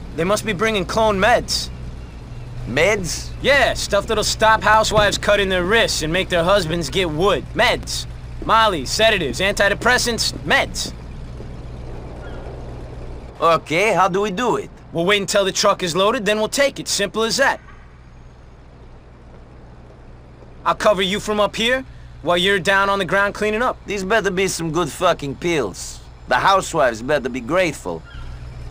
They must be bringing clone meds. Meds? Yeah, stuff that'll stop housewives cutting their wrists and make their husbands get wood. Meds. Molly, sedatives, antidepressants, meds. Okay, how do we do it? We'll wait until the truck is loaded, then we'll take it. Simple as that. I'll cover you from up here, while you're down on the ground cleaning up. These better be some good fucking pills. The housewives better be grateful.